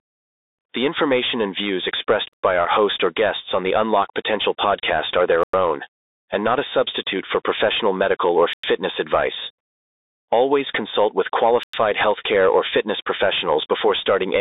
The information and views expressed by our host or guests on the Unlock Potential podcast are their own, and not a substitute for professional medical or fitness advice. Always consult with qualified healthcare or fitness professionals before starting